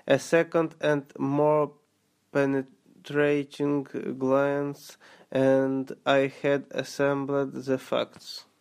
A second and more penetrating glance and I had assembled the facts.